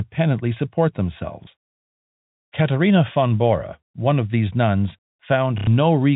independently support themselves. Katerina von Bora, one of these nuns, found no